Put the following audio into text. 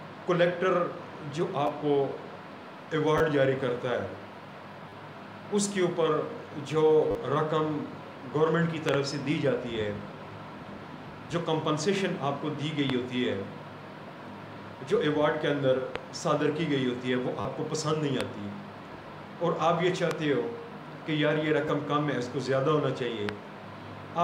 collector जो आपको award जारी करता है उसके ऊपर जो रकम गवर्नमेंट की तरफ से दी जाती है जो कंपनसेशन आपको दी गई होती है जो एवॉर्ड के अंदर सादर की गई होती है वो आपको पसंद नहीं आती और आप ये चाहते हो कि यार ये रकम कम है इसको ज़्यादा होना चाहिए